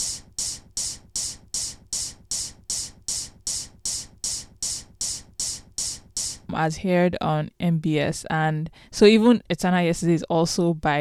as aired on MBS and so even Eternal Yesterday is also by